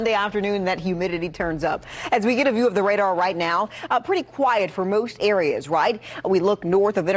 afternoon that humidity turns up. As we get a view of the radar right now, uh, pretty quiet for most areas, right? We look north of